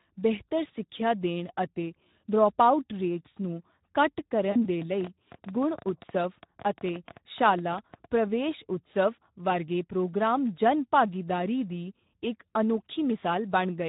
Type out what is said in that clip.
ਬਿਹਤਰ ਸਿੱਖਿਆ ਦੇਣ ਅਤੇ ਡਰੋਪਆਊਟ ਰੇਟਸ ਨੂੰ ਘੱਟ ਕਰਨ ਦੇ ਲਈ ਗੁਣਉਤਸਵ ਅਤੇ ਸ਼ਾਲਾ ਪ੍ਰਵੇਸ਼ਉਤਸਵ ਵਰਗੇ ਪ੍ਰੋਗਰਾਮ ਜਨ ਭਾਗੀਦਾਰੀ ਦੀ ਇਕ ਅਨੋਖੀ ਮਿਸਾਲ ਬਣ ਗਏ